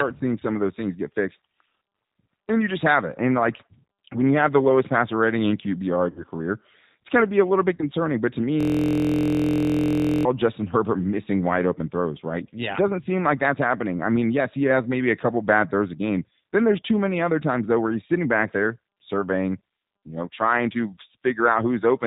start seeing some of those things get fixed. And you just have it. And like when you have the lowest passer rating and QBR of career, it's going to be a little bit concerning. But to me, saw Justin Herbert missing wide open throws, right? Yeah. It doesn't seem like that's happening. I mean, yes, he has maybe a couple bad throws a game. Then there's too many other times, though, where he's sitting back there surveying, you know, trying to figure out who's open.